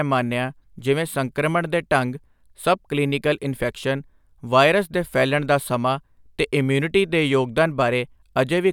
ਪੈਮਾਨਿਆਂ ਜਿਵੇਂ ਸੰਕ੍ਰਮਣ ਦੇ ਢੰਗ, ਸਬ ਕਲੀਨਿਕਲ ਇੰਨਫੈਕਸ਼ਨ, ਵਾਇਰਸ ਦੇ ਫੈਲ੍ਹਣ ਦਾ ਸਮਾਂ ਤੇ ਇਮਊਨਿਟੀ ਦੇ ਯੋਗਦਾਨ ਬਾਰੇ ਅਜੇ ਵੀ